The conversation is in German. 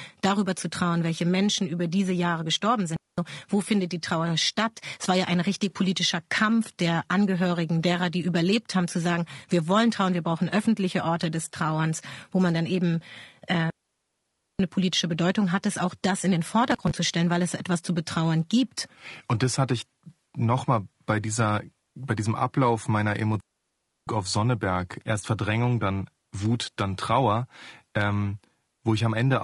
darüber zu trauen, welche Menschen über diese Jahre gestorben sind. wo findet die Trauer statt? Es war ja ein richtig politischer Kampf der Angehörigen derer, die überlebt haben, zu sagen, wir wollen trauen, wir brauchen öffentliche Orte des Trauerns, wo man dann eben äh, eine politische Bedeutung hat es auch, das in den Vordergrund zu stellen, weil es etwas zu betrauern gibt. Und das hatte ich nochmal bei dieser bei diesem Ablauf meiner Emotionen auf Sonneberg, erst Verdrängung, dann Wut, dann Trauer, ähm, wo ich am Ende